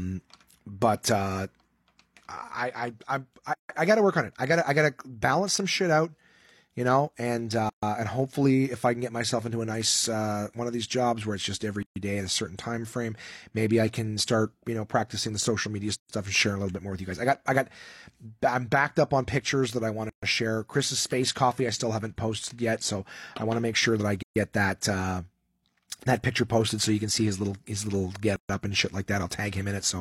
but uh, I I I I got to work on it. I got to I got to balance some shit out you know, and uh, and hopefully if I can get myself into a nice uh, one of these jobs where it's just every day at a certain time frame, maybe I can start you know practicing the social media stuff and sharing a little bit more with you guys. I got I got I'm backed up on pictures that I want to share. Chris's space coffee I still haven't posted yet, so I want to make sure that I get that. Uh, that picture posted so you can see his little his little get up and shit like that. I'll tag him in it so